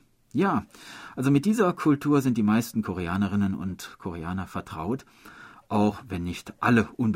Ja, also mit dieser Kultur sind die meisten Koreanerinnen und Koreaner vertraut, auch wenn nicht alle